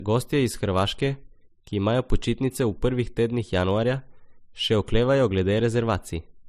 gostje iz Hrvaške, ki imajo počitnice v prvih tednih januarja, še oklevajo glede rezervacij.